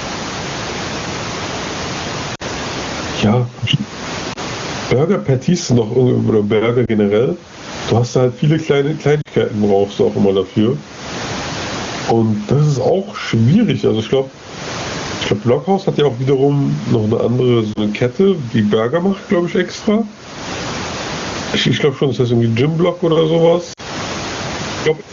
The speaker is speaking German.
ja. Burger Patties sind doch irgendwie, oder Burger generell. Du hast da halt viele kleine Kleinigkeiten, brauchst du auch immer dafür. Und das ist auch schwierig. Also ich glaube, ich glaube, Blockhaus hat ja auch wiederum noch eine andere, so eine Kette, die Burger macht, glaube ich, extra. Ich, ich glaube schon, das heißt irgendwie Gymblock oder sowas. Ich glaube,